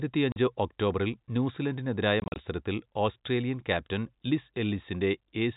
രണ്ടായിരത്തിയഞ്ച് ഒക്ടോബറിൽ ന്യൂസിലൻഡിനെതിരായ മത്സരത്തിൽ ഓസ്ട്രേലിയൻ ക്യാപ്റ്റൻ ലിസ് എല്ലിസിൻ്റെ